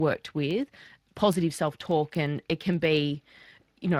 worked with, positive self talk, and it can be you